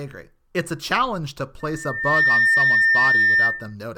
agree. It's a challenge to place a bug on someone's body without them